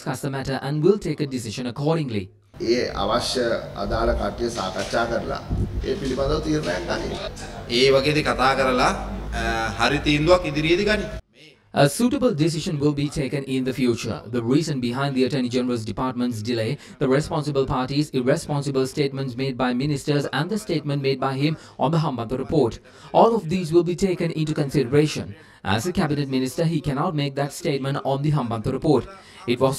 the matter and will take a decision accordingly. ඒ අවශ්‍ය අදාළ කට්ටිය සාකච්ඡා කරලා ඒ පිළිබඳව තීරණයක් ගනී. ඒ වගේදී කතා කරලා හරි තීන්දුවක් ඉදිරියේදී ගනී. A suitable decision will be taken in the future. The reason behind the Attorney General's Department's delay, the responsible parties' irresponsible statements made by ministers and the statement made by him on the Hambantota report. All of these will be taken into consideration. As a cabinet minister, he cannot make that statement on the Hambantota report. It was